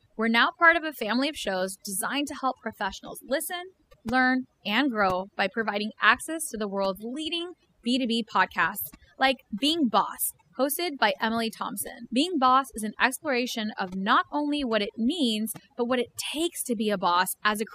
We're now part of a family of shows designed to help professionals listen, learn, and grow by providing access to the world's leading B2B podcasts like Being Boss, hosted by Emily Thompson. Being Boss is an exploration of not only what it means, but what it takes to be a boss as a